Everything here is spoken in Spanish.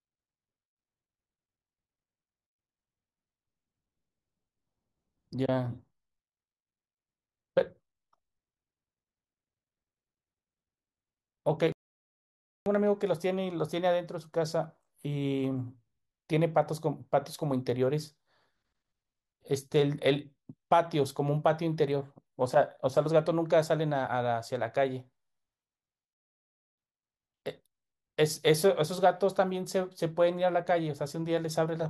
Ya. Pe- Ok, un amigo que los tiene y los tiene adentro de su casa y tiene patos con, patios como interiores, este, el, el- patios, como un patio interior. O sea, o sea, los gatos nunca salen a- a la- hacia la calle. E- Es, eso- esos gatos también se, se pueden ir a la calle, o sea, si un día les abres la